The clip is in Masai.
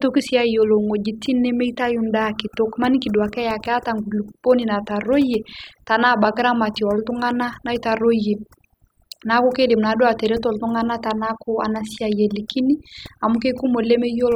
nitoki sii ayiolou iwuejitin nemeitayu endaa kitok, imaniki duoke keeta nkulukuoni natarruoyie tenaa abaiki ramatie loltung'anak naitarruoyie naaku kiidim naaduo ataretu iltung'anak tenaaku ena siai elikini amu kekumok ilemeyiolo